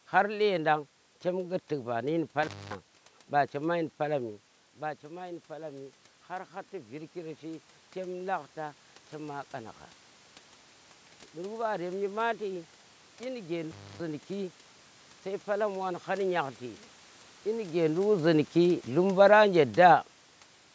har landang chema ghut tik ba chema yin palomi, ba chema yin palami ba chema palami har ti vurkir shi chem lakta chema ƙonga nduk mbarem nyimalti inuke zhinki sai palam wanha ni nyikdli inuke nduk zhinki dlumbaranje dha